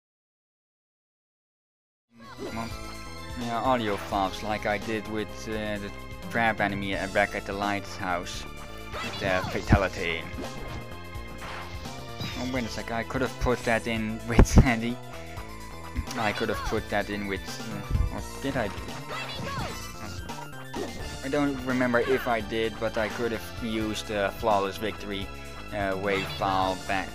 uh, uh, put in audio files like I did with uh, the crab enemy back at the lighthouse the uh, fatality. Oh wait a sec, I could have put that in with Sandy. I could have put that in with... Uh, did I? I don't remember if I did, but I could have used a Flawless Victory uh, wave file back